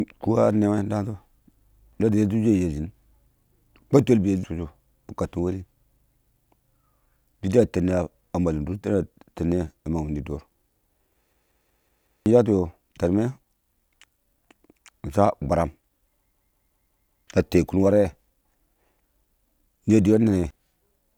kuwe wɪɪn iɪng daan shɔ be letu wishɛ yɛlshin kwattʊ yʊlbi, yʊlti shɪn bɪ kaltin weli dɪ dɪya tɛn niyɛ a mwal mina dʊn a fam minɛ nɪ dʊr, yatɔ yɔ tɔn mɔ, wɪɪn sha bwaram kə tɛm kum wɔrɔ wɔ nɪ dɪ a nɛnnɛ